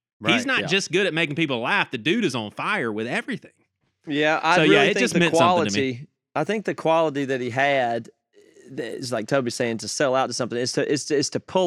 Right, He's not yeah. just good at making people laugh. The dude is on fire with everything. Yeah, I so, really yeah, it think just the meant quality. I think the quality that he had is like Toby's saying to sell out to something is to is to, to pull